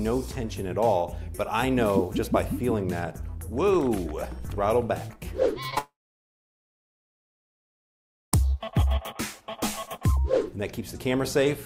no tension at all. But I know just by feeling that, whoa, throttle back. And that keeps the camera safe,